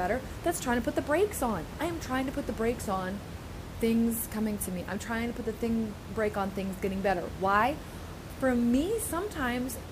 better that's trying to put the brakes on i am trying to put the brakes on things coming to me i'm trying to put the thing brake on things getting better why for me sometimes